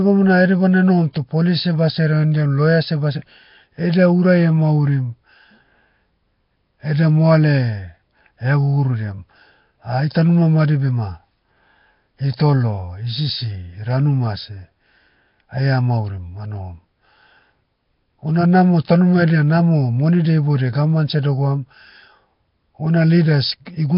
bamona ede bana enohom toh polis seh base hereva hendiam lawyer seh base- edia urai emaurim, edia moale, eha gugurudiam. Ah ai taunima madi bema, hitolo hisisi ranu mase, ai amaurim anohom. Una namo taunima edia namo monidia iboudiai gavman seh dogoam. Una leaders,